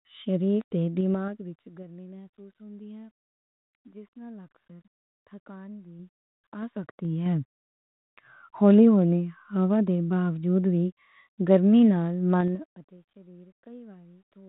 شریر پہ دماغ وچ گرمی محسوس ہوندی اے، جس نال اکثر تھکان وی آ سکدی اے۔ ہولی ہولی ہوا دے باوجود وی گرمی نال من اتے شریر کئی واری تھوڑا